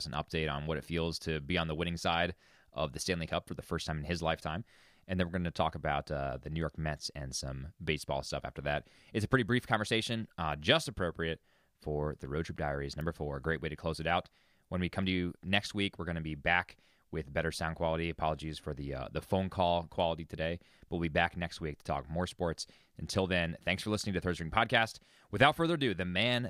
an update on what it feels to be on the winning side of the Stanley Cup for the first time in his lifetime. And then we're going to talk about uh, the New York Mets and some baseball stuff after that. It's a pretty brief conversation, uh, just appropriate for the Road Trip Diaries, number four. Great way to close it out. When we come to you next week, we're going to be back with better sound quality. Apologies for the uh, the phone call quality today. But we'll be back next week to talk more sports. Until then, thanks for listening to Third String Podcast. Without further ado, the man,